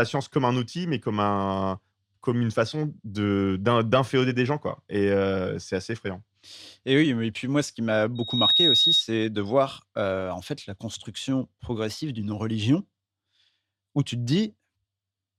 science comme un outil, mais comme un, comme une façon d'inféoder des gens, quoi. Et euh, c'est assez effrayant. Et oui, et puis moi, ce qui m'a beaucoup marqué aussi, c'est de voir euh, en fait la construction progressive d'une religion où tu te dis,